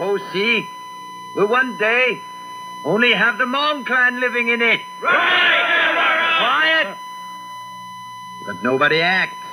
Ho-Si will one day only have the Mong clan living in it. Right! right. Quiet! But nobody acts.